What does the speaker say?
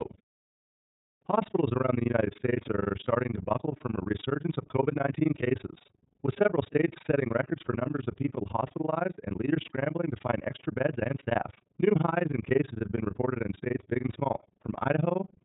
Hospitals around the United States are starting to buckle from a resurgence of COVID 19 cases, with several states setting records for numbers of people hospitalized and leaders scrambling to find extra beds and staff. New highs in cases have been reported in states big and small, from Idaho